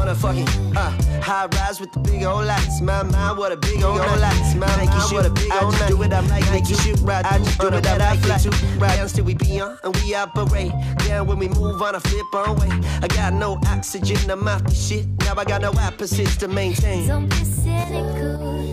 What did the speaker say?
Fucking uh, high rise with the big old lights. My mind, what a big old night. Nike shoe, I just do it, I'm likely to ride through on a red eye flight. Bounce till we be on and we operate. Down when we move on a flip on way. I got no oxygen, to mouth this shit. Now I got no opposites to maintain. Don't be cynical.